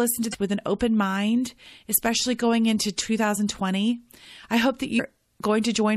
listen to with an open mind, especially going into 2020. I hope that going to join